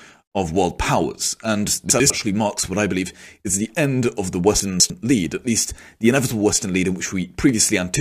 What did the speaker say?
of world powers. And this actually marks what I believe is the end of the Western lead, at least the inevitable Western lead in which we previously